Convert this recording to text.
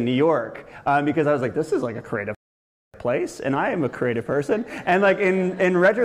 New York um, because I was like, this is like a creative place, and I am a creative person. And like in, in